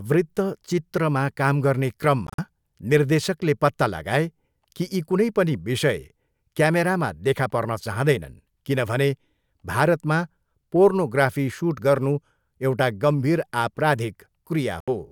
वृत्तचित्रमा काम गर्ने क्रममा निर्देशकले पत्ता लगाए कि यी कुनै पनि विषय क्यामेरामा देखा पर्न चाहँदैनन् किनभने भारतमा पोर्नोग्राफी सुट गर्नु एउटा गम्भीर आपराधिक क्रिया हो।